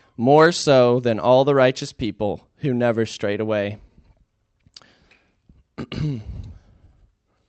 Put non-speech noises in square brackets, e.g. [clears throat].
more so than all the righteous people who never strayed away. [clears throat]